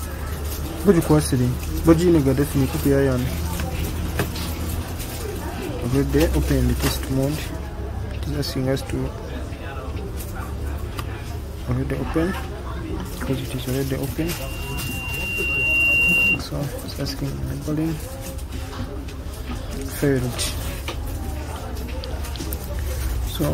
boji kwasiri boji ne ga dafini kuku over there open the test mode it is asking us to over there open because it is already open so it's asking labeling failed so